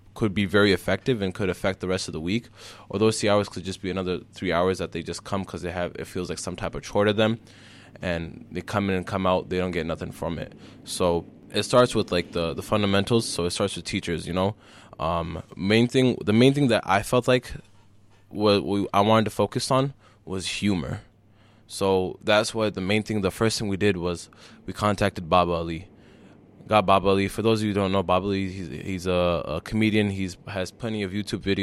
could be very effective and could affect the rest of the week, or those three hours could just be another three hours that they just come because they have it feels like some type of chore to them, and they come in and come out they don't get nothing from it. So it starts with like the the fundamentals. So it starts with teachers, you know. Um, main thing the main thing that I felt like what I wanted to focus on was humor so that's what the main thing. The first thing we did was we contacted Baba Ali. Got Baba Ali. For those of you who don't know, Baba Ali, he's, he's a, a, comedian. He's has plenty of YouTube videos